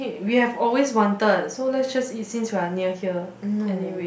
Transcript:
we have always wanted so let's just eat since we are near here anyway